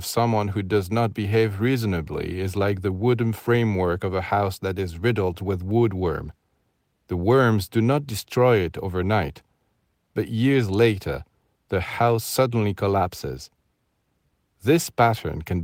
someone who does not behave reasonably is like the wooden framework of a house that is riddled with woodworm. The worms do not destroy it overnight, but years later, the house suddenly collapses. This pattern can